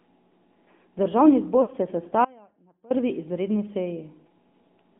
Državni zbor se sestaja prvi izredni seji.